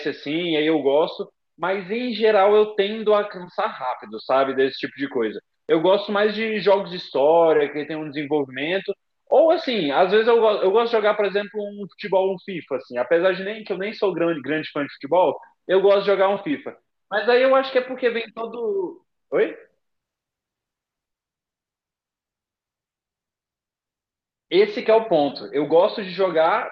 assim, aí eu gosto, mas em geral eu tendo a cansar rápido, sabe, desse tipo de coisa. Eu gosto mais de jogos de história, que tem um desenvolvimento, ou assim, às vezes eu, go- eu gosto de jogar, por exemplo, um futebol, um FIFA, assim, apesar de nem que eu nem sou grande, grande fã de futebol, eu gosto de jogar um FIFA. Mas aí eu acho que é porque vem todo. Oi? Esse que é o ponto. Eu gosto de jogar